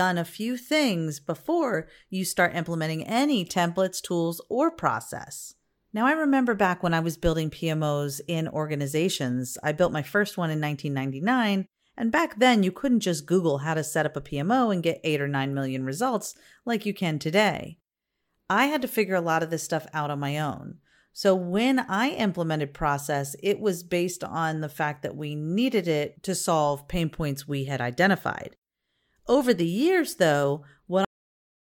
done a few things before you start implementing any templates, tools, or process. Now, I remember back when I was building PMOs in organizations, I built my first one in 1999. And back then, you couldn't just Google how to set up a PMO and get eight or nine million results like you can today. I had to figure a lot of this stuff out on my own. So when I implemented process, it was based on the fact that we needed it to solve pain points we had identified. Over the years, though, what